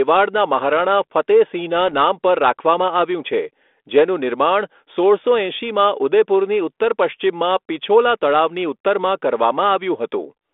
મેવાડના મહારાણા ફતેહસિંહના નામ પર રાખવામાં આવ્યું છે, જેનું નિર્માણ સોળસો એંશીમાં ઉદેપુરની ઉત્તર પશ્ચિમમાં પિછોલા તળાવની ઉત્તરમાં કરવામાં આવ્યું હતું.